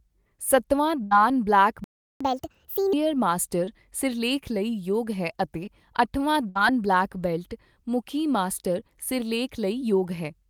ਸੱਤਵਾਂ dan black belt 'senior master' ਸਿਰਲੇਖ ਲਈ ਯੋਗ ਹੈ ਅਤੇ ਅੱਠਵਾਂ ਦਾਨ ਬਲੈਕ ਬੈਲਟ ' ਮੁੱਖੀ ਮਾਸਟਰ' ਸਿਰਲੇਖ ਲਈ ਯੋਗ ਹੈ।